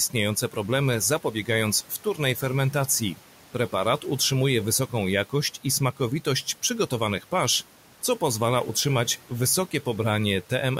istniejące problemy, zapobiegając wtórnej fermentacji. Preparat utrzymuje wysoką jakość i smakowitość przygotowanych pasz, co pozwala utrzymać wysokie pobranie TMR.